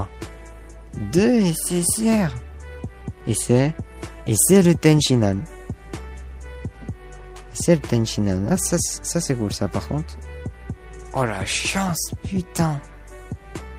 2 SSR Et c'est... Et c'est le Tenshinhan. C'est le Tenshinhan. Ah ça, ça c'est cool ça par contre. Oh la chance, putain